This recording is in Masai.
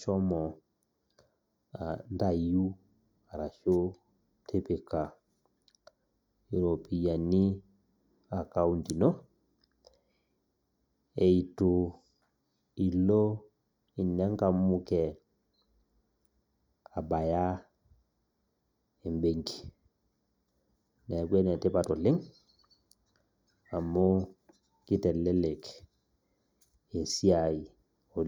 shomo ntayu arashu tipika iropiyiani akaunt ino, eitu ilo inenkamuke, abaya ebenki. Neeku enetipat oleng, amu kitelelek esiai oleng.